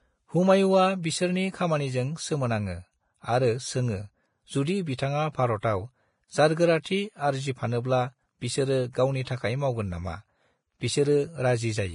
हुमायूँआ बिसोरनि खामानिजों सोमोनाङो आरो सोङो जुदि बिथाङा भारताव जारगोराथि आरजिफानोब्ला बिसोरो गावनि थाखाय मावगोन नामा: बिसोरो राजि जायो।